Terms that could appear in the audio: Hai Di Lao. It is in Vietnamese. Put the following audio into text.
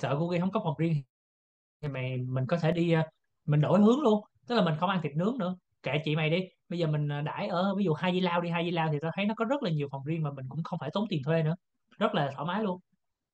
sợ cô kia không có phòng riêng thì mày mình có thể đi ờ, mình đổi hướng luôn tức là mình không ăn thịt nướng nữa kệ chị mày đi bây giờ mình ờ, đãi ở ví dụ Hai Di Lao đi Hai Di Lao thì tao thấy nó có rất là nhiều phòng riêng mà mình cũng không phải tốn tiền thuê nữa rất là thoải mái luôn